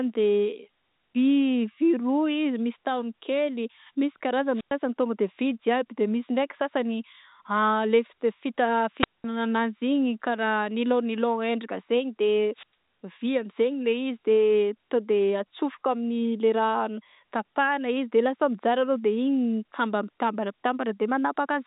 de vy vy roy izy misy tahony kely; misy karazany sasany tônga de vy jiaby de misy ndraiky sasany le fita- le le fitagnana ananzy igny karaha nilônnilôn endrika zaigny de vy am'zegny to de atsofoka amle raha tapahagna izy de lasa mizara roy de igny mitamba- mitamba- mitambatra de manapaka